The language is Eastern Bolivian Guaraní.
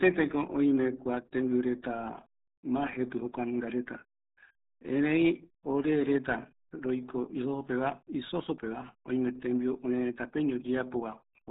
Añeteteko oime kua tembiu reta jepɨva jokua nunga reta, erei orereta roiko isoso peva, oime tembiu örëreta peño oyeapo va,